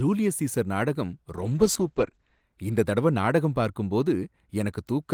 Julius Caesar நாடகம் ரொம்ப super, இந்த தடவ நாடகம் பார்க்கும்போது எனக்குத் தூக்கமே